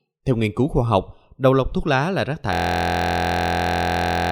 Theo nghiên cứu khoa học, đầu lọc thuốc lá là rác thải